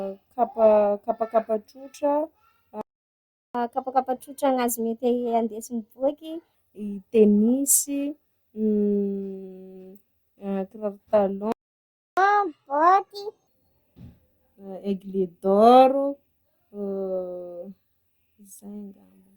kapa kapakapa trotra, kapakapa trotra hoazon'ny te iha e andesi mivôky, i tenisy kiravy talôha, baoty, aigle d'or, zay angambany.